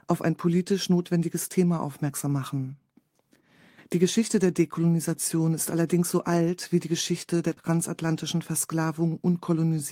auf ein politisch notwendiges Thema aufmerksam machen. Die Geschichte der Dekolonisation ist allerdings so alt wie die Geschichte der transatlantischen Versklavung und Kolonisierung